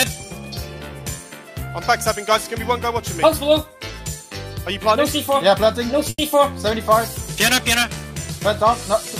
I'm backstabbing, guys. It's gonna be one guy watching me. House below. Are you planting? No C4. Yeah, planting. No C4. 75. Piano, piano. Plant down. No,